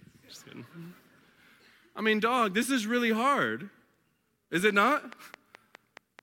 Just kidding. I mean, dog, this is really hard. Is it not?